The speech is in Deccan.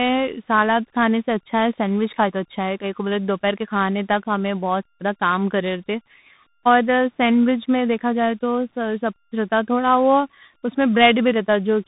ہمیں سالاد کھانے سے اچھا ہے، سینڈوچ کھائیں تو اچھا ہے، کائیں کوں بولے دوپہر کے کھانے تک ہمنا بہت سارا کام کر رہے رہتے۔ سینڈوچ میں دیکھا جائے تو اس میں بریڈ بھی رہتا، جو